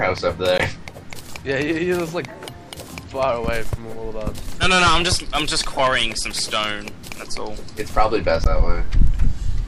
house up there? Yeah, he, he was like far away from all of us. No, no, no. I'm just, I'm just quarrying some stone. That's all. It's probably best that way.